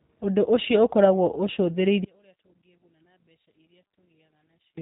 Ũndũ ũcio ũkoragwo ũcũthĩrĩirie ũrĩa tũngĩĩguna na mbeca iria tũgĩaga nacio.